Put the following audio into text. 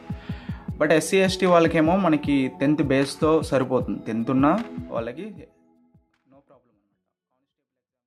but SC ST వాళ్ళకేమో మనకి tenth బేస్తో సరిపోతుంది టెన్త్ ఉన్నా వాళ్ళకి నో ప్రాబ్లం అనమాట కానిస్టేబుల్ ఎగ్జామ్కి